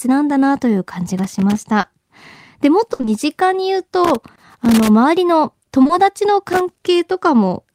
なんだなという感じがしましたでもっと身近に言うとあの周りの友達の関係とかも